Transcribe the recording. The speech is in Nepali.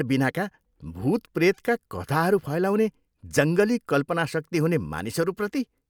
प्रमाणबिनाका भुत प्रेतका कथाहरू फैलाउने जङ्गली कल्पनाशक्ति हुने मानिसहरूप्रति